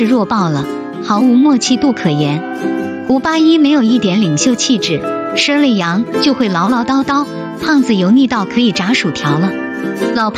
弱爆了，毫无默契度可言。胡八一没有一点领袖气质，生了羊就会唠唠叨叨；胖子油腻到可以炸薯条了。老